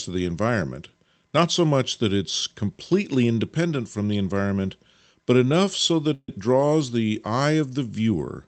of the environment. Not so much that it's completely independent from the environment, but enough so that it draws the eye of the viewer